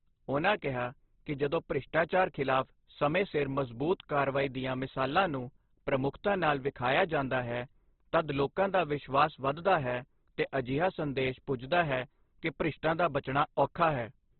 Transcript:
ਉਨ੍ਹਾਂ ਕਿਹਾ ਕਿ ਜਦੋਂ ਭ੍ਰਿਸ਼ਟਾਚਾਰ ਖ਼ਿਲਾਫ਼ ਸਮੇਂ ਸਿਰ ਮਜ਼ਬੂਤ ਕਾਰਵਾਈ ਦੀਆਂ ਮਿਸਾਲਾਂ ਨੂੰ ਪ੍ਰਮੁੱਖਤਾ ਨਾਲ ਵਿਖਾਇਆ ਜਾਂਦਾ ਹੈ, ਤਦ ਲੋਕਾਂ ਦਾ ਵਿਸ਼ਵਾਸ ਵਧਦਾ ਹੈ ਤੇ ਅਜਿਹਾ ਸੰਦੇਸ਼ ਪੁੱਜਦਾ ਹੈ ਕਿ ਭ੍ਰਿਸ਼ਟਾਂ ਦਾ ਬਚਣਾ ਔਖਾ ਹੈ।